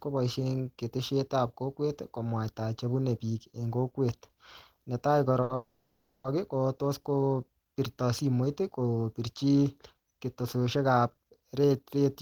koboisie ketesiet ap kokwet, komwaita chebune bik en kokwet. Ne tai korok, ko tos kopirto simoit, kopirchi ketesioshek ap re-redio